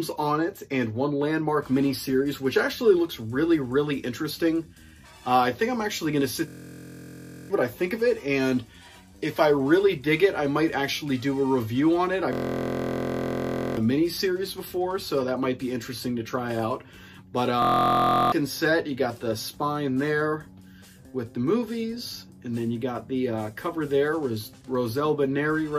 on it and one landmark miniseries, which actually looks really, really interesting. Uh, I think I'm actually going to sit what I think of it. And if I really dig it, I might actually do a review on it. I've a mini series before, so that might be interesting to try out. But um, looking set. You got the spine there with the movies, and then you got the uh, cover there was Rosalba Neri